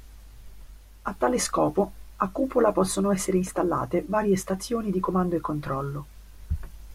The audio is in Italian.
A tale scopo, a Cupola possono essere installate varie stazioni di comando e controllo.